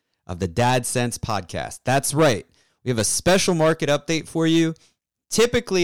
of the Dad Cents podcast. That's right. We have a special market update for you. Typically,